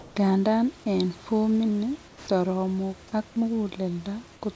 Nganda en fomini soromok ak mugulelda